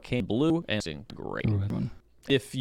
Canyon Blue, and Lexington Gray. Oh, that's one. if